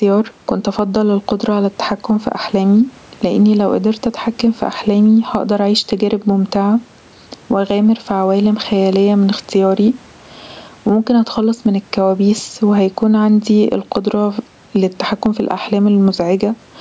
الاختيار كنت أفضل القدره علي التحكم في أحلامي لأني لو قدرت اتحكم في احلامس هقدر أعيش تجارب ممتعه واغامر في عوالم خيالية من اختياري وممكن اتخلص من الكوابيس وهيكون عندي القدره للتحكم في الأحلام المزعجه